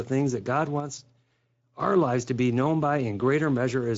things that God wants our lives to be known by in greater measure as